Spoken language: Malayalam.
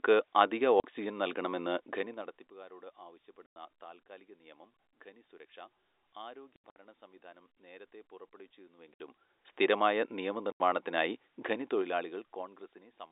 അധിക ഓക്സിജൻ നൽകണമെന്ന് ഖനി നടത്തിപ്പുകാരോട് ആവശ്യപ്പെടുന്ന താൽക്കാലിക നിയമം ഖനി സുരക്ഷാ, ആരോഗ്യ ഭരണസംവിധാനം നേരത്തെ പുറപ്പെടുവിച്ചിരുന്നുവെങ്കിലും സ്ഥിരമായ നിയമനിർമ്മാണത്തിനായി ഖനിത്തൊഴിലാളികൾ കോൺഗ്രസ്സിനെ